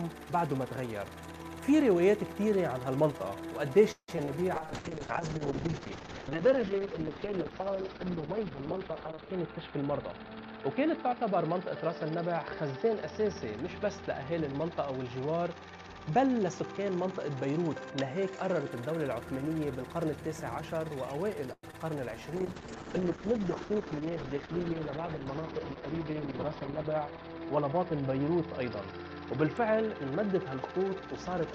بعده ما تغير في روايات كثيرة عن هالمنطقة وقديش ينابيعها كانت عذبة ونظيفة لدرجة انه كان يقال انه مي هالمنطقة كانت تشفي المرضى وكانت تعتبر منطقة راس النبع خزان أساسي مش بس لأهالي المنطقة والجوار بل لسكان منطقة بيروت لهيك قررت الدولة العثمانية بالقرن التاسع عشر وأوائل القرن العشرين أنه تمد خطوط مياه داخلية لبعض المناطق القريبة من راس النبع ولباطن بيروت أيضاً وبالفعل انمدت هالخطوط وصارت